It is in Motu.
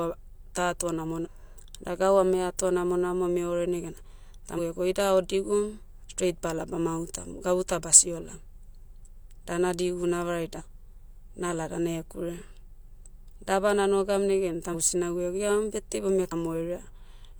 ava- ta atoa namonam. Da gau ame ato namonamo ame ore negena, ego oi da o digum, straight bala bamautam, gabuta basio laom. Da nadigu navareai da, nala da nahekure. Daba nanogam negen tamagu sinagu ego ia oem birthday beh ome namoherea.